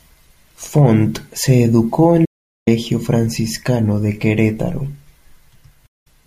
Font se educó en Colegio Franciscano de Queretaro.